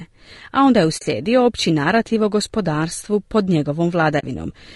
A onda je uslijedio opći narativ o gospodarstvu pod njegovom vladavinom.